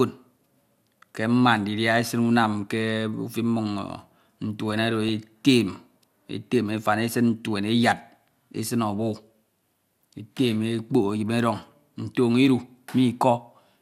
ke mma ndidia esin unam ke utip mmon ntuen oro eten. etem e afan esin ntuen e ayad. esin obu etem e. ekpop eyin edon nton idu me iko